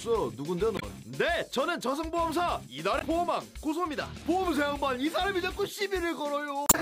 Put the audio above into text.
어딨어 누군데 넌? 네 저는 저승보험사 이달의 보험왕 고소입니다 보험사 양반 이 사람이 자꾸 시비를 걸어요